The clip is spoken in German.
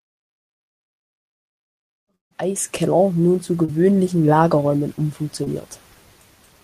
Im selben Jahr wurde der frühere Eiskeller nun zu gewöhnlichen Lagerräumen umfunktioniert.